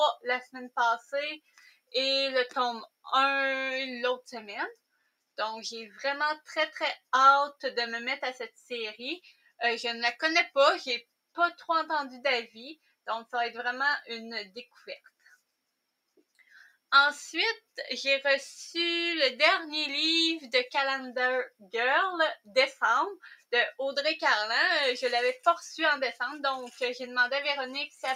la semaine passée et le tome 1 l'autre semaine. Donc j'ai vraiment très très hâte de me mettre à cette série. Euh, je ne la connais pas, j'ai pas trop entendu d'avis, donc ça va être vraiment une découverte. Ensuite, j'ai reçu le dernier livre de Calendar Girl, Décembre. Audrey Carlin. Euh, je l'avais pas en décembre, donc euh, j'ai demandé à Véronique si elle